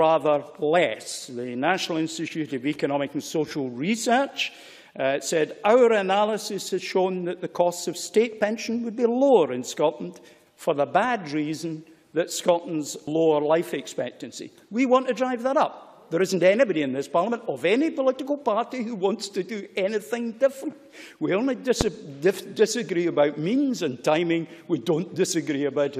rather less. The National Institute of Economic and Social Research uh, said, our analysis has shown that the costs of state pension would be lower in Scotland for the bad reason that Scotland's lower life expectancy. We want to drive that up. There isn't anybody in this parliament of any political party who wants to do anything different. We only dis disagree about means and timing. We don't disagree about